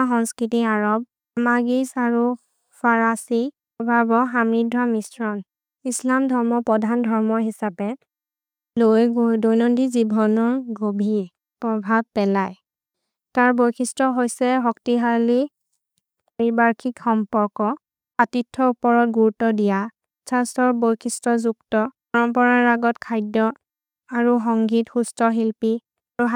होन्स्किति अरब्, मगिस् अरु फरसि, भब हमिद्र मिश्रन् इस्लम् धर्म पधन् धर्म हेसबेत् लोइ दोइनोन्दि। जिभोन गोभि पर्भात् पेलै तर् बोर्खिस्तो होइसे हक्ति हलि भिर्बर्कि खम् पर्को अतिथ उपर गुर्तो दिअ छ्हस्तोर् बोर्खिस्तो। जुक्तो तरम्पर रगत् खय्द अरु हन्गिद् हुस्तो हिल्पि अरु